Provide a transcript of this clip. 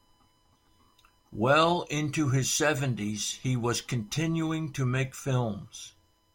Well into his seventies, he was continuing to make films.